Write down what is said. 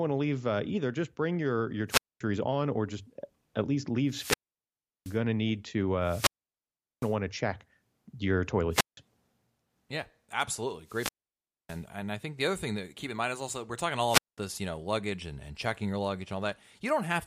want to leave uh, either just bring your your toiletries on, or just at least leave going to need to. Uh, want to check your toiletries. Yeah, Absolutely, and I think the other thing to keep in mind is also we're talking all this, you know, luggage and, and checking your luggage and all that. You don't have